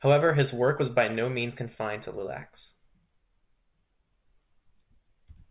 However, his work was by no means confined to lilacs.